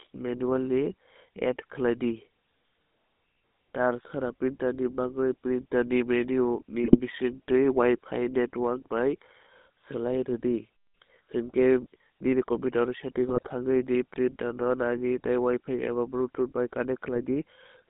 manually add khlaidi. Tar sara printer ni bagwi printer ni menu ni bisingtwi Wi-Fi network bai swlaiwi rwdi. Hinkhe nini computer o settings o thangwui di printer no naidi tei Wi Fi eba Bluetooth bai connect khlai di.